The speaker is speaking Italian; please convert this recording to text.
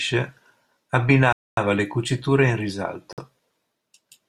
abbinava le cuciture in risalto.